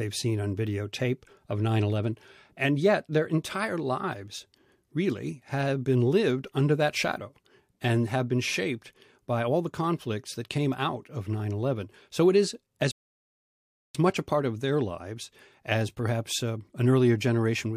they've seen on videotape of 9 11. And yet, their entire lives really have been lived under that shadow and have been shaped by all the conflicts that came out of 9 11. So it is as much a part of their lives as perhaps uh, an earlier generation was